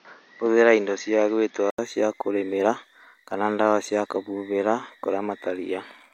Hũthĩra indo cia gwĩtwara cia kũrĩmĩra kana dawa cia kũhũhira kũramata ria